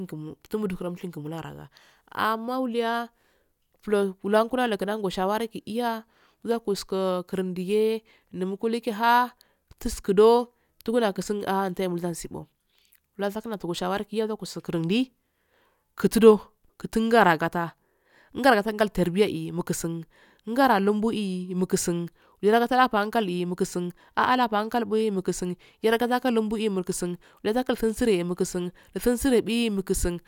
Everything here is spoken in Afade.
tumugoshirmmku mularaga ammawuliyaa fulo walanku n alaki shaniku iyaa lakoski kirundigee numukuh kinaa fuski do fungula kisunaa tu'emulan sibbo wulastungi shawari mulaskisindi kussodo katingarata ngaragutarbiya yi mukusin ngara lumbaii mukusin wuleki akale mukisin a'a labbo ankulsu'e mulkin yarakee combi'e mukusin wulake'esinsire ebi mulusin.